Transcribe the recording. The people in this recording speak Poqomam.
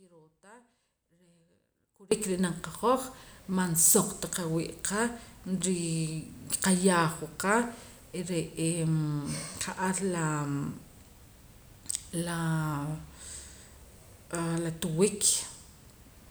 kurik ri'nam qahoj man soq ta qawii'qa nrii qayaajwa qa re'ee ja'ar la tiwik